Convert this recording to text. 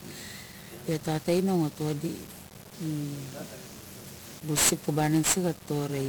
ne sep kabane se re sto